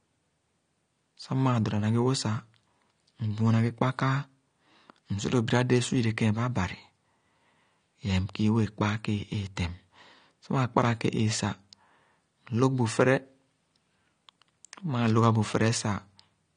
Sor maa dorana ghe wõ sa, mbüün na ghe kpa kaa. Msu lo bira-déé su yere keen ba bari lee mkii wẽẽ kpaa ẽẽkéé-tẽm Sor maa kpara kẽ-ẽẽ sah mloo bu fere, sor maa loga bu fere sah,